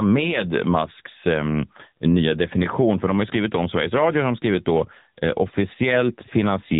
med Musks eh, nya definition, för de har ju skrivit om Sveriges Radio, de har skrivit då eh, officiellt finansierad